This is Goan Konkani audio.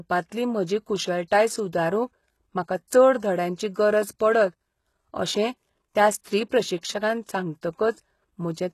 करपांतली म्हजी कुशळटाय सुदारूंक म्हाका चड धड्यांची गरज पडत अशें त्या स्त्री प्रशिक्षकान सांगतकच म्हजें